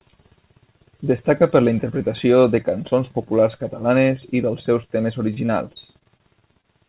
Destaca per la interpretació de cançons populars catalanes i dels seus temes originals.